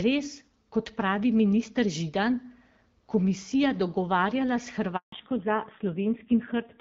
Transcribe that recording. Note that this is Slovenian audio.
res, kot pravi minister Židan, komisija dogovarjala s Hrvaško za slovenskim hrbtom?